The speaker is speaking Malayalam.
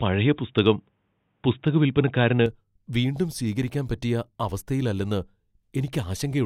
പഴയ പുസ്തകം പുസ്തകവിൽപ്പനക്കാരന് വീണ്ടും സ്വീകരിക്കാൻ പറ്റിയ അവസ്ഥയിലല്ലെന്ന് എനിക്ക് ആശങ്കയുണ്ട്.